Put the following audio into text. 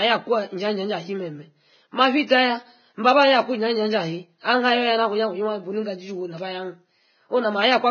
aya akwa ija-jie aheen, mem ma-fi tie yaa mba, ba ayor, akwa, ija-ja-jie, ayeeh m-ayor, wuyi na, ba ayor aheen, oh nami aya-akwa